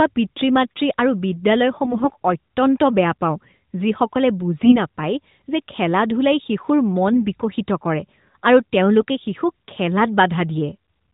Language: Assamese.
পিতৃ মাতৃ আৰু বিদ্যালয়সমূহক অত্যন্ত বেয়া পাওঁ যিসকলে বুজি নাপায় যে খেলা ধূলাই শিশুৰ মন বিকশিত কৰে আৰু তেওঁলোকে শিশুক খেলাত বাধা দিয়ে।